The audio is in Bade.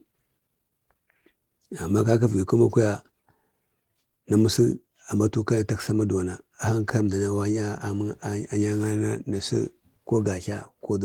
Amma kak əgvi kəma kwaya na məsək amatuka awanya anyaga na nasi ko gatta ko